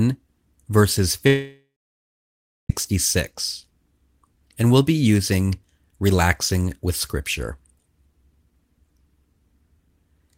verses 66, and we'll be using Relaxing with Scripture.